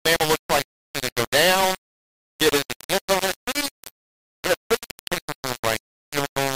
Alabama looks like it's going to go down, get into the end zone, at least, at least kick a Will Reichard field goal,